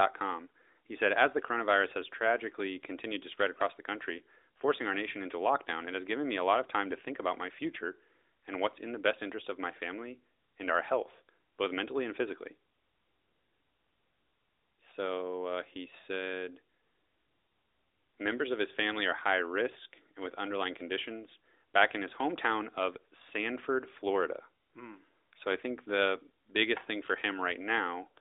he said, As the coronavirus has tragically continued to spread across the country, forcing our nation into lockdown, it has given me a lot of time to think about my future and what's in the best interest of my family and our health, both mentally and physically. So uh, he said, Members of his family are high risk and with underlying conditions back in his hometown of Sanford, Florida. Mm. So I think the biggest thing for him right now